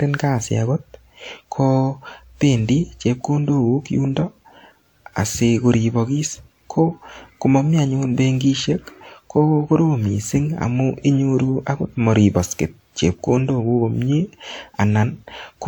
kasi akot kopendi chepkondok kuk yundo asikoripokis ko komami anyun benkishek ko korom mising amu inyoru akot maripasket chepkondok kuk komie anan